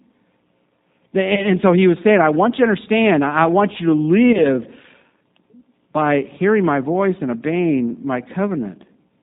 And, and so he was saying, I want you to understand, I want you to live by hearing my voice and obeying my covenant.